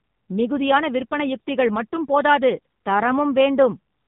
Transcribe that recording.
மிகுதியான விற்பனை யுக்திகள் மற்றும் போதாது, தரமும் வேண்டும்